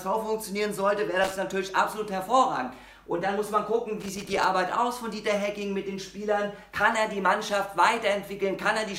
funktionieren sollte, wäre das natürlich absolut hervorragend. Und dann muss man gucken, wie sieht die Arbeit aus von Dieter Hecking mit den Spielern. Kann er die Mannschaft weiterentwickeln? Kann er die